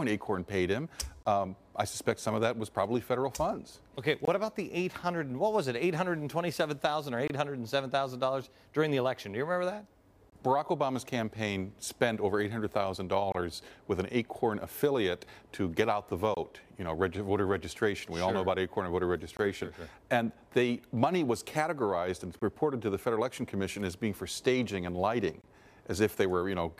Acorn paid him. Um, I suspect some of that was probably federal funds. Okay, what about the 800, what was it, 827,000 or $807,000 during the election? Do you remember that? Barack Obama's campaign spent over $800,000 with an Acorn affiliate to get out the vote, you know, reg voter registration. We sure. all know about Acorn and voter registration. Sure, sure. And the money was categorized and reported to the Federal Election Commission as being for staging and lighting, as if they were, you know,